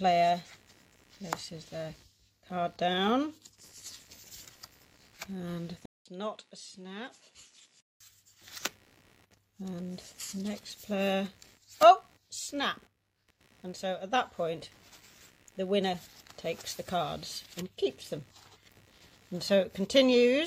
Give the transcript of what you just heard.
player places their card down, and that's not a snap. And next player, oh, snap! And so at that point, the winner takes the cards and keeps them. And so it continues